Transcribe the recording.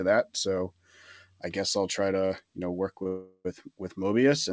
that. So I guess I'll try to you know work with with Mobius,